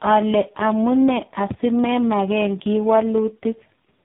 amune asimameken kiy wolutik